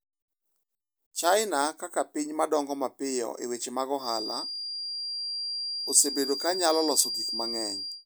China kaka piny ma dongo mapiyo e weche mag ohala osebedo ka nyalo loso gik mang’eny.